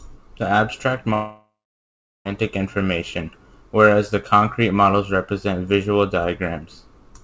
The abstract semantic information, whereas the concrete models represent visual diagrams.